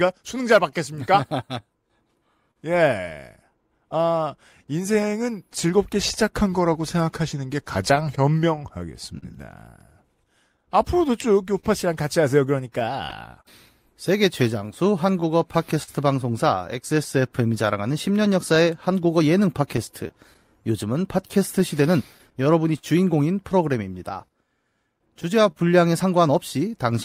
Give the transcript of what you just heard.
수능 잘 받겠습니까? 예. 아, 인생은 즐겁게 시작한 거라고 생각하시는 게 가장 현명하겠습니다. 앞으로도 쭉 요파 씨랑 같이 하세요, 그러니까. 세계 최장수 한국어 팟캐스트 방송사 XSFM이 자랑하는 10년 역사의 한국어 예능 팟캐스트. 요즘은 팟캐스트 시대는 여러분이 주인공인 프로그램입니다. 주제와 분량에 상관없이 당신